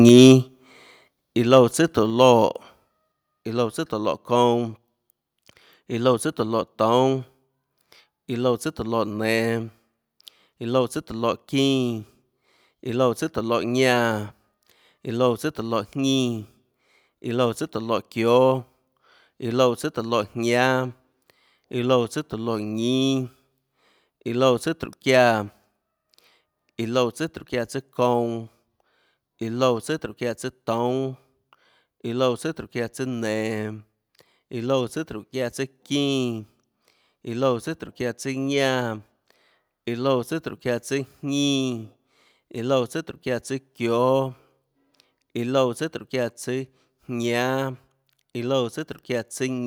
tsùâjñínâ, iã loúã tsùâ tóå loè. iã loúã tsùàtóå loè kounã. iã loúã tsùàtóå loè toúnâ. iã loúã tsùàtóå loè nenå. iã loúã tsùàtóå loè çínã, iã loúã tsùàtóå loè ñánã. iã loúã tsùàtóå loè jñínã. iã loúã tsùàtóå loè çióâ. iã loúã tsùàtóå loè jñánâ. iã loúã tsùàtóå loè ñínâ. iã loúã tsùàtróhå çiáã. iã loúã tsùàtróhå çiáã tsùâ kounã. iã loúã tsùàtróhå çiáã tsùâ toúnâ. iã loúã tsùàtróhå çiáã tsùâ nenå. iã loúã tsùàtróhå çiáã tsùâ çínã, iã loúã tsùàtróhå çiáã tsùâ ñánã, iã loúã tsùàtróhå çiáã tsùâjñínã. iã loúã tsùàtróhå çiáã tsùâ çióâ. iã loúã tsùà tróhå çiáã tsùâ jñánâ. iã loúã tsùàtróhå çiáã tsùâ